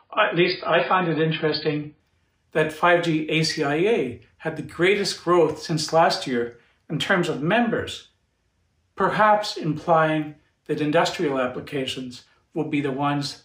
At least I find it interesting that 5G ACIA had the greatest growth since last year in terms of members perhaps implying that industrial applications will be the ones